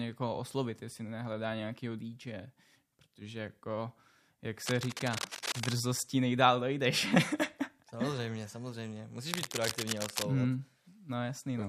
někoho oslovit, jestli nehledá nějakého DJ, protože jako, jak se říká, z drzostí nejdál dojdeš. samozřejmě, samozřejmě. Musíš být proaktivní a oslovovat. Hmm. No jasný, no.